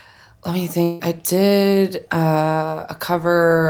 Let me think. I did uh, a cover